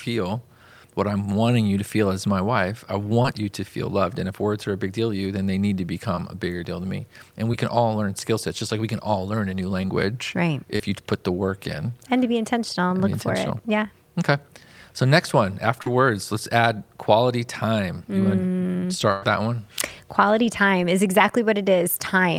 feel what I'm wanting you to feel as my wife. I want you to feel loved. And if words are a big deal to you, then they need to become a bigger deal to me. And we can all learn skill sets, just like we can all learn a new language. Right. If you put the work in. And to be intentional and, and look intentional. for it. Yeah. Okay. So next one, after words, let's add quality time. You mm. want to start with that one? Quality time is exactly what it is time.